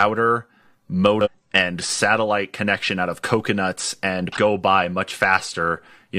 router, modem, and satellite connection out of coconuts and go by much faster, you